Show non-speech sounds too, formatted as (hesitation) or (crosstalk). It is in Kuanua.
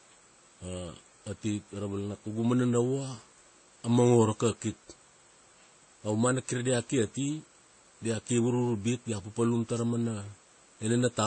(hesitation) ati ra balana, kaugu mana nauva, a mongoro kakit. Aumana kir dia ki ati, dia ki vurvurbit dia papalum tara umana, enena